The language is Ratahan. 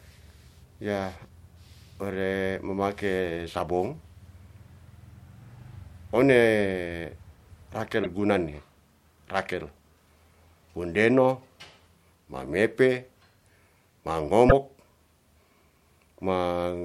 Ya' ore mamake sabong, one rakel gunane rakel. Wu ndeno mamepe, mangomok, manguras